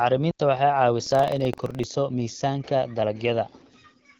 Bacriminta waxay caawisaa inay kordhiso miisaanka dalagyada.